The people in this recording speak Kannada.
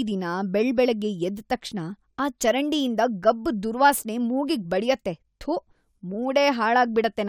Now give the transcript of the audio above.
ಬೆಳಬೆಳಗ್ಗೆ ಎದ್ದ್‌ ತಕ್ಷಣ ಆ ಚರಂಡಿಯಿಂದ‌ ಗಬ್ಬು ದುರ್ವಾಸ್ನೆ ಮೂಗಿಗ್‌ ಬಡ್ಯತ್ತೆ..‌ ಥು, ಮೂಡೇ ಹಾಳಾಗ್ಬಿಡತ್ತೆ